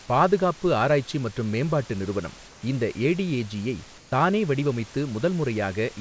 பாதுகாப்பு ஆராய்ச்சி மற்றும் மேம்பாட்டு நிறுவனம் இந்த ஏடிஏஜி யை தானே வடிவமைத்து முதல் முறையாக